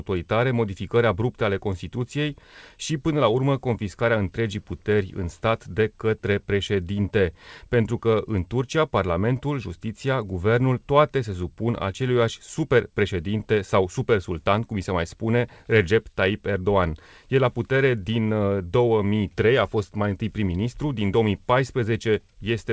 autoritare, modificări abrupte ale Constituției și, până la urmă, confiscarea întregii puteri în stat de către președinte. Pentru că în Turcia, Parlamentul, Justiția, Guvernul, toate se supun aceluiași super președinte sau super sultan, cum îi se mai spune, Recep Tayyip Erdogan. E la putere din 2003, uh, a fost mai întâi prim-ministru, din 2014 este